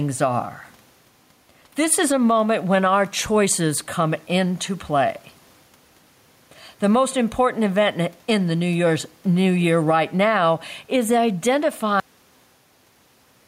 things are. This is a moment when our choices come into play. The most important event in the New Year's New Year right now is identifying intuition